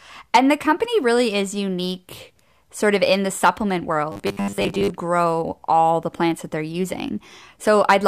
And the company really is unique sort of in the supplement world because they do grow all the plants that they're using. So I'd